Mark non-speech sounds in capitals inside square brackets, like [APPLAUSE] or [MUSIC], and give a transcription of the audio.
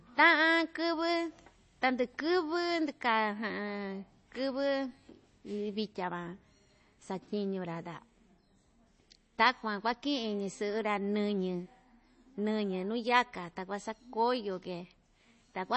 ta'an kɨ́vɨ tandɨ'ɨ kɨvɨ ndɨkaa [HESITATION] kɨvɨ iin vitya van satyiñu‑ra ta takuan kuaki'in ñisɨ'ɨ‑ra nɨñɨ nɨñɨ nuu yaka ta kuasakóyo‑ke ta